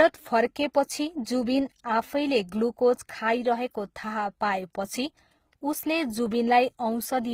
फर्केपछि, जुबिन आफैले ग्लुकोज खाइरहेको थाहा पाएपछि उसले जुबिनलाई औषधि